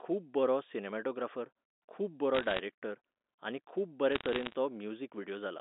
खूब बरो सिनमॅटोग्राफर, खूब बरो डायरेक्टर, आनी खूब बरे तरेन तो म्युझिक विडियो जाला.